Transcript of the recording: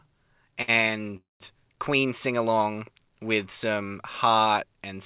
and Queen sing along with some heart and